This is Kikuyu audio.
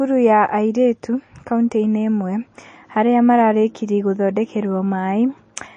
ya airĩtu, kauntĩ-inĩ ĩmwe, arĩa mararĩkirie gũthondekerwo maĩ,